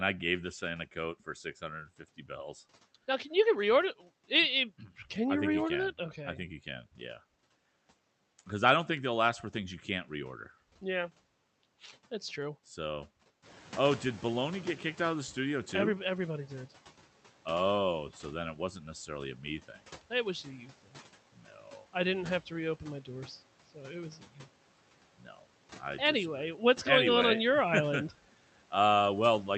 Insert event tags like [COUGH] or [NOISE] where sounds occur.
I gave the Santa coat for 650 bells. Now, can you get reorder? It, it can you I think reorder you can. it? Okay. I think you can. Yeah. Because I don't think they'll ask for things you can't reorder. Yeah, that's true. So, oh, did Baloney get kicked out of the studio too? Every, everybody did. Oh, so then it wasn't necessarily a me thing. It was a you thing. No, I didn't have to reopen my doors, so it was a you. No. I anyway, what's going anyway. on on your island? [LAUGHS] uh, well, like